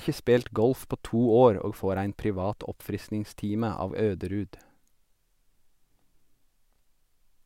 ikkje spelt golf på to år, og får ein privat oppfriskingstime av Øderud.